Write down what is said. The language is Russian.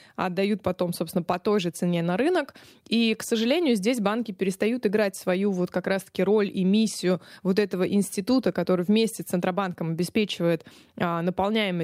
отдают потом, собственно, по той же цене на рынок. И, к сожалению, здесь банки перестают играть свою вот как раз-таки роль и миссию вот этого института, который вместе с Центробанком обеспечивает а, наполняемость